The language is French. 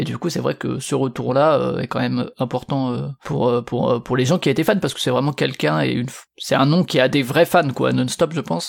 du coup, c'est vrai que ce retour-là euh, est quand même important euh, pour, euh, pour, pour les gens qui étaient fans, parce que c'est vraiment quelqu'un, et une, c'est un nom qui a des vrais fans, quoi, non-stop, je pense.